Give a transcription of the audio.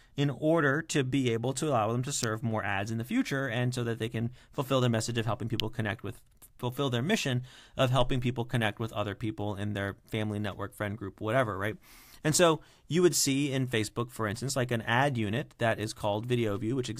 in order to be able to allow them to serve more ads in the future and so that they can fulfill their message of helping people connect with fulfill their mission of helping people connect with other people in their family network friend group whatever right and so you would see in facebook for instance like an ad unit that is called video view which